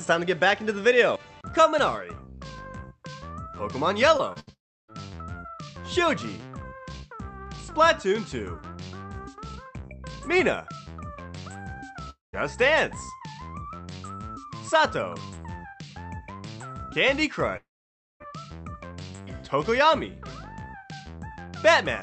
it's time to get back into the video. Kaminari. Pokemon Yellow. Shoji. Splatoon 2. Mina. Just Dance. Sato Candy Crush Tokoyami Batman